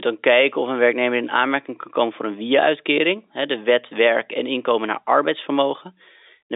dan kijken of een werknemer in aanmerking kan komen voor een WIA-uitkering. De wet werk en inkomen naar arbeidsvermogen. De